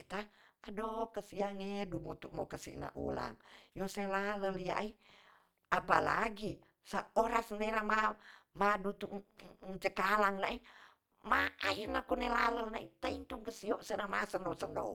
kita adoh kasiangedumotu mo kasina ulang yosela leli ai apalagi seoras nela madut cakalang lei ma aina konelalu nei tei tu kesio seramau senou-senou